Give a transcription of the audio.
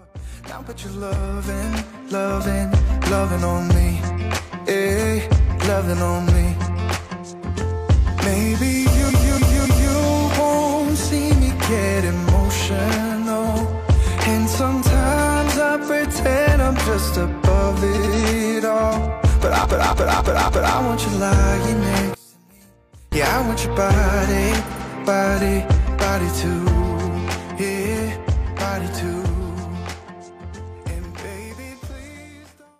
Now but you're loving, loving, loving on me Hey, eh, loving on me Maybe you won't see me get emotional And sometimes I pretend I'm just above it all But I want you lying next to me Yeah, I want your body, body, body too Yeah, body too